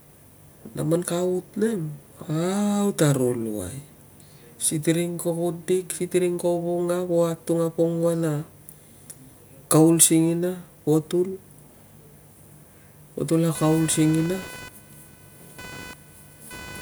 Na man ka aut nang, ka aut aro luai. Sitiring ko kudik, sitiring ko vunga, kuo atung a pongua na kaul singina, potul, potul a kaul singina,